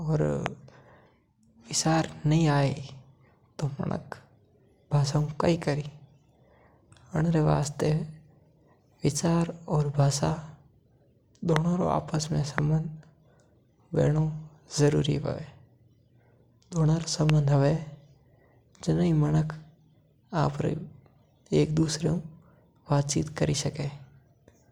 विचार हुवणो जोइजे।